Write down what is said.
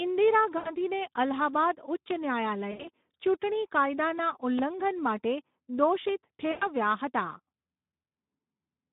ઈંદિરા ગાંધીને અલ્હાબાદ ઉચ્ચ ન્યાયાલયે ચૂંટણી કાયદાના ઉલ્લંઘન માટે દોષિત ઠેરવ્યાં હતાં.